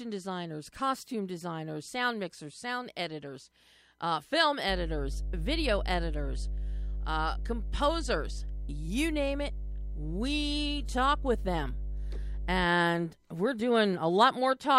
designers, costume designers, sound mixers, sound editors, uh, film editors, video editors, uh, composers you name it, we talk with them. And we're doing a lot more